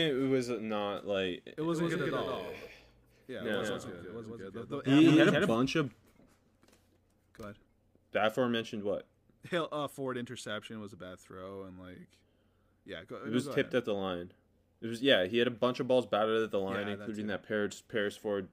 it was not like it wasn't good uh, at all. Eh. Yeah, no. it wasn't good. It wasn't good. The, the he had a bunch of. Go ahead. The aforementioned what? he uh, forward interception was a bad throw, and like, yeah, go, it was go tipped ahead. at the line. It was yeah. He had a bunch of balls batted at the line, yeah, including that Paris Paris Ford